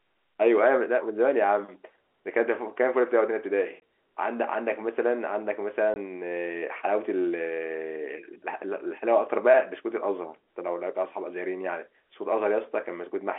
ايوه ايوه لا من زمان يا عم ده كانت كان فول بتاع تانية ابتدائي عندك عندك مثلا عندك مثلا آه، حلاوه ال- آه، الح- الحلاوه اكتر بقى بسكوت الازهر ده لو لك اصحاب ازهريين يعني بسكوت الازهر يا اسطى كان بسكوت محشي